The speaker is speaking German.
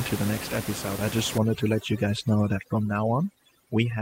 into the next episode, I just wanted to let you guys know that from now on, we have